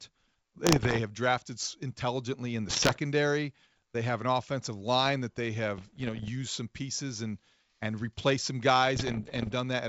They, have drafted intelligently in the secondary. They have an offensive line that they have, you know, used some pieces and and replaced some guys and and done that at